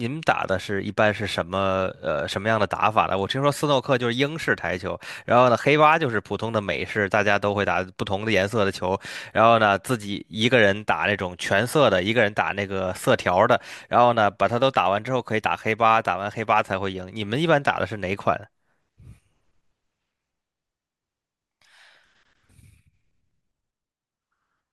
您打的是一般是什么呃什么样的打法呢？我听说斯诺克就是英式台球，然后呢黑八就是普通的美式，大家都会打不同的颜色的球，然后呢自己一个人打那种全色的，一个人打那个色条儿的，然后呢把它都打完之后可以打黑八，打完黑八才会赢。你们一般打的是哪款？